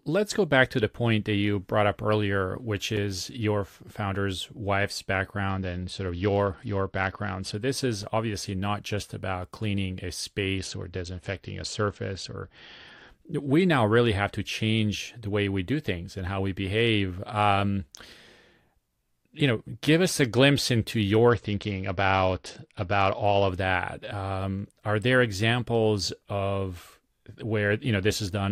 let's go back to the point that you brought up earlier, which is your founder's wife's background and sort of your your background. So this is obviously not just about cleaning a space or disinfecting a surface or we now really have to change the way we do things and how we behave. Um, you know, give us a glimpse into your thinking about about all of that. Um, are there examples of where you know this is done